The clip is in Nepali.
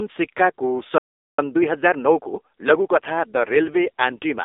सिक्काको सन् दुई हजार नौको लघुकथा द रेलवे आन्टीमा